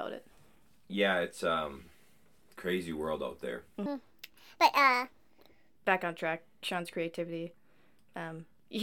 it. Yeah, it's um crazy world out there. Mm-hmm. But uh back on track, Shaun's creativity. Um he